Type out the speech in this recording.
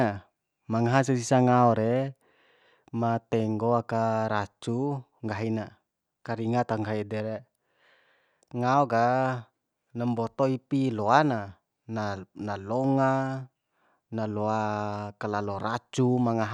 na ma ngaha sa sisa ngao re ma tenggo aka racu nggahina karinga taho nggahi ede re ngao ka na mboto ipi loa na na na longa na loa kalalo racu ma ngaha